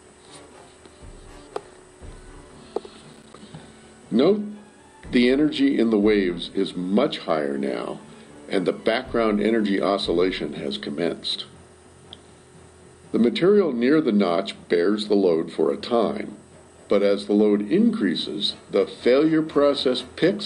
Note the energy in the waves is much higher now and the background energy oscillation has commenced. The material near the notch bears the load for a time, but as the load increases, the failure process picks